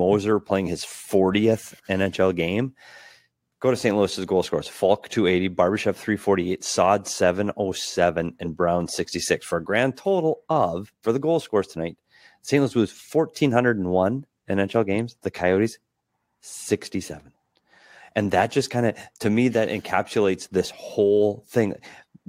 Moser playing his 40th NHL game. Go to St. Louis's goal scores. Faulk 280, Barbashev 348, Saad 707, and Brown 66 for a grand total of for the goal scores tonight. St. Louis was 1401 NHL games, the Coyotes 67. And that just kind of to me that encapsulates this whole thing